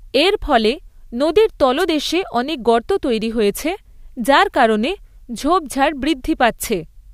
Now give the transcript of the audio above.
এর ফলে নদীর তলদেশে অনেক গর্ত তৈরি হয়েছে যার কারণে ঝোপঝাড় বৃদ্ধি পাচ্ছে ।